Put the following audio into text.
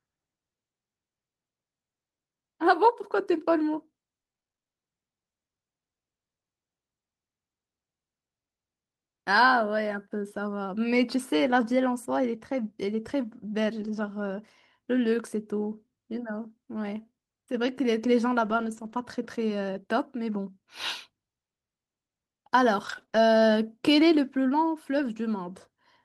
Ah bon, pourquoi t'es pas le mot? Ah ouais, un peu, ça va. Mais tu sais, la ville en soi, elle est très, elle est très belle. Genre, euh, le luxe et tout. You know, ouais. C'est vrai que les, que les gens là-bas ne sont pas très, très euh, top, mais bon. Alors, euh, quel est le plus long fleuve du monde?